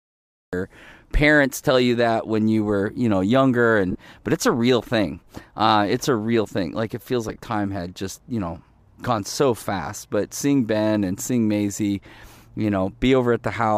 your parents tell you that when you were, you know, younger, and but it's a real thing. Uh, it's a real thing. Like it feels like time had just, you know, gone so fast. But seeing Ben and seeing Maisie you know, be over at the house